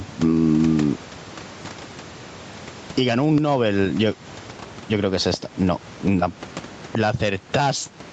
mm, y ganó un Nobel. Yo, yo creo que es esta. No, no. la acertaste.